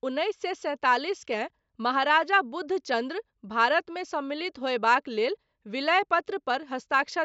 उन्नैस सए सैंतालिसकेँ महाराजा बुधचन्द्र भारतमे सम्मिलित होयबाक लेल विलय पत्रपर हस्ताक्षर